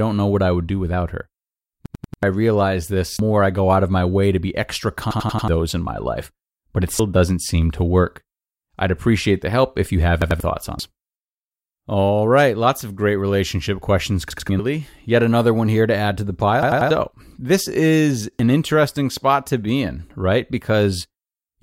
don't know what I would do without her. The more I realize this, more I go out of my way to be extra kind to those in my life, but it still doesn't seem to work. I'd appreciate the help if you have any thoughts on this. All right, lots of great relationship questions coming in lately. Yet another one here to add to the pile. So, this is an interesting spot to be in, right? Because